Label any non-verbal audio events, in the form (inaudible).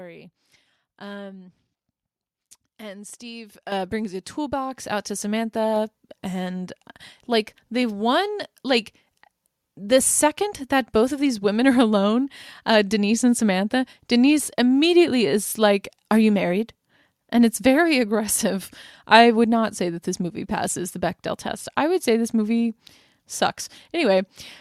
story. Um, and Steve uh, brings a toolbox out to Samantha, and like they won, like the second that both of these women are alone, uh, Denise and Samantha, Denise immediately is like, Are you married? and it's very (laughs) aggressive. I would not say that this movie passes the Bechdel test. I would say this movie sucks. Anyway,